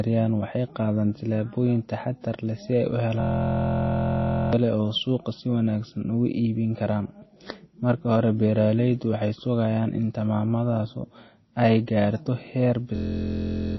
diyaariyaan, waxay qaadaan tilaabooyin taxaddar leh si ay u helaan leh oo suuqa si wanaagsan uga iibin karaan. Marka hore, beeraleydu waxay sugayaan in tamaandhadu ay gaarto heer